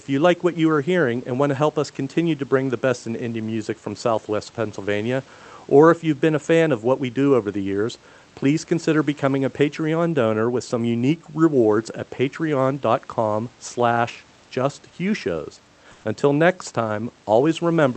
you like what you are hearing and want to help us continue to bring the best in indie music from Southwest Pennsylvania, or if you've been a fan of what we do over the years, please consider becoming a Patreon donor with some unique rewards at patreon.com slash justhushows. Until next time, always remember